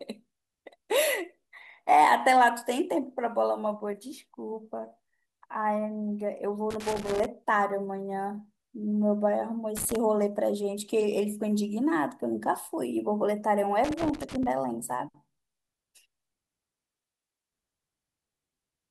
É, até lá tu tem tempo pra bolar uma boa desculpa. Ai, amiga, eu vou no borboletário amanhã. Meu pai arrumou esse rolê pra gente, que ele ficou indignado, que eu nunca fui. E borboletário é um evento aqui em Belém, sabe?